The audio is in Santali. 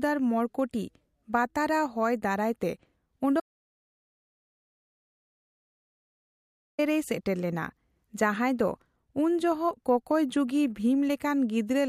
ᱢᱚᱲᱠᱚᱴᱤ ᱵᱟᱛᱟᱨᱟ ᱦᱚᱭ ᱫᱟᱨᱟᱭ ᱛᱮ ᱚᱰᱚᱠᱚᱜ ᱨᱮᱭ ᱥᱮᱴᱮᱨ ᱞᱮᱱᱟ, ᱡᱟᱦᱟᱸᱭ ᱫᱚ ᱩᱱᱡᱚᱦᱚᱜ ᱠᱚᱠᱚᱭ ᱡᱩᱜᱤ ᱵᱷᱤᱢ ᱞᱮᱠᱟᱱ ᱜᱤᱫᱽᱨᱟᱹ